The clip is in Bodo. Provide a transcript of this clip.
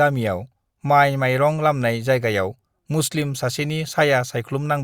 गामियाव माइ मायरं लामनाय जायगायाव मुसलिम सासेनि साया साइख्लुम